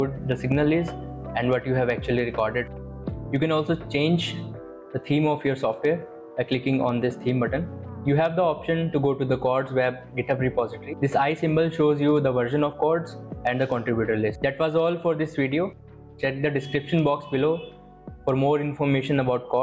good the signal is and what you have actually recorded you can also change the theme of your software by clicking on this theme button you have the option to go to the chords web github repository this i symbol shows you the version of chords and the contributor list. That was all for this video. Check the description box below for more information about